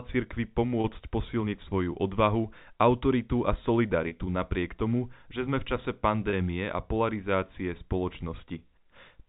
cirkvi pomôcť posilniť svoju odvahu, autoritu a solidaritu napriek tomu, že sme v čase pandémie a polarizácie spoločnosti.